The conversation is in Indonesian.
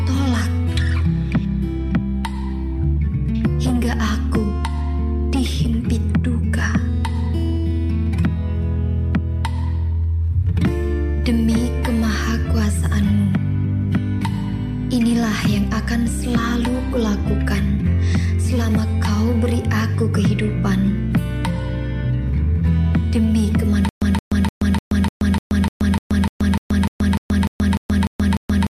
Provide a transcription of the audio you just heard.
aku lakukan selama kau beri aku kehidupan demi kemanusiaanmu.